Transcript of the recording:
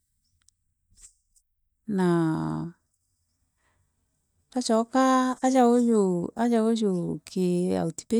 na iwachoka asaûjû waûjikiri oûtpatient.